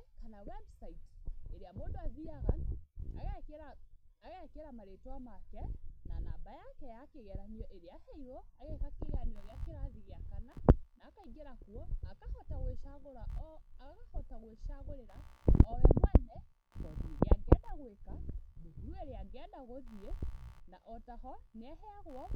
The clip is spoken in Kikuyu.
kana website ĩrĩa mũndũ athiaga, agekĩra marĩtwa make, na namba yake ya kĩgeranio ĩrĩa aheirwo agĩĩka kĩgeranio gĩa kĩrathi gĩa kana, na akaingĩra kuo na akahota gwĩcagũra, o akahota gwĩcagũrĩra o we mwene, kothi ĩrĩa angĩenda gwĩka, thukuru ĩrĩa angĩenda gũthiĩ, na o ta ho, nĩaheagwo